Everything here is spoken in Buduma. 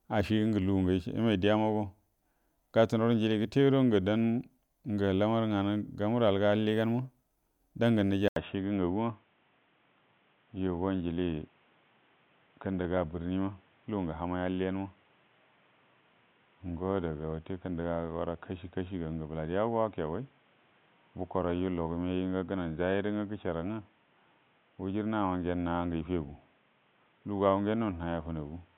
acie gə ngə lugu ngə yemay deya mago gatunaurə jilie gətə guəro ngə gaman du amar nganu alliganma dagə nəjie acie gə ngagu’a yuogo jieli kəndəga birnima lugungə hamay alligan ma go oda kashi kashi ga ngə bəla dəga go wakəyagai bukor gəna nə jay du ngm, hujir nama gyen nanju yəfag gu, lugu augyen nu nahai a gənagu.